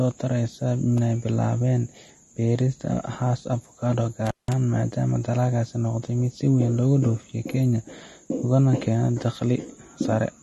taraysa u bilaabeen inay beeraan Hass avocado, gaar ahaan maadaama dalaggaasi noqday mid si weyn looga dhoofiyo Kenya una keena dakhli sare.